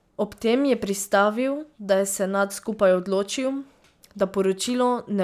Ob tem je pristavil, da je senat skupaj odločil, da poročilo